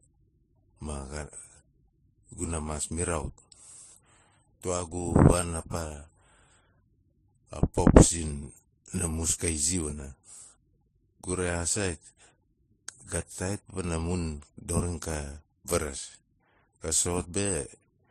ma xa- guna maas miraaut. Tuwaa gu waan a paa a pop sina mus ka izi wana, gu rexaas saait? Ga taait pana mun doring ka varas, ga soxot be